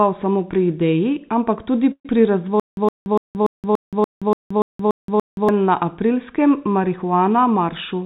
samo pri ideji, ampak tudi pri razvoju na aprilskem Marihuana Maršu.